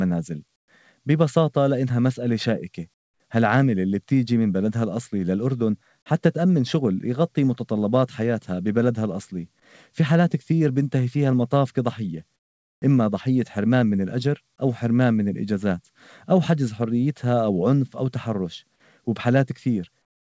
المنازل ببساطة لأنها مسألة شائكة هالعاملة اللي بتيجي من بلدها الأصلي للأردن حتى تأمن شغل يغطي متطلبات حياتها ببلدها الأصلي في حالات كثير بنتهي فيها المطاف كضحية إما ضحية حرمان من الأجر أو حرمان من الإجازات أو حجز حريتها أو عنف أو تحرش وبحالات كثير